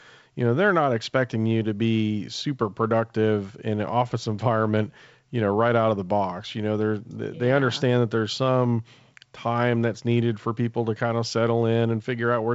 you know they're not expecting you to be super productive in an office environment you know right out of the box you know they're they yeah. understand that there's some time that's needed for people to kind of settle in and figure out where